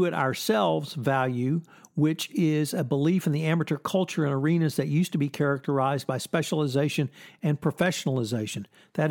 it ourselves value, which is a belief in the amateur culture and arenas that used to be characterized by specialization and professionalization. That